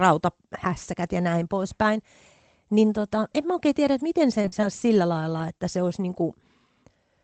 rautahässäkät ja näin poispäin. Niin tota, en mä oikein tiedä, että miten sen saa sillä lailla, että se olisi niin kuin –